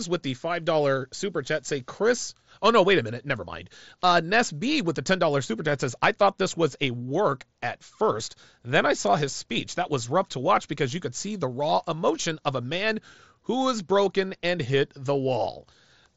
with the $5 super chat say, Chris. Oh, no, wait a minute. Never mind. Uh, Ness B with the $10 super chat says, I thought this was a work at first. Then I saw his speech. That was rough to watch because you could see the raw emotion of a man who was broken and hit the wall.